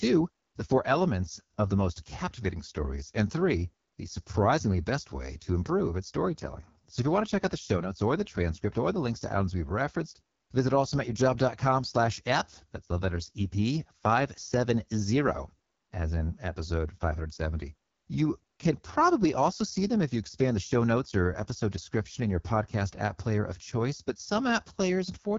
two, the four elements of the most captivating stories, and three, the surprisingly best way to improve at storytelling. So if you want to check out the show notes or the transcript or the links to items we've referenced, visit awesomeatyourjob.com slash ep. That's the letters EP 570, as in episode 570. You can probably also see them if you expand the show notes or episode description in your podcast app player of choice, but some app players,